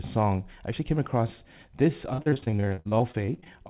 this song. I actually came across this other singer, Laufey,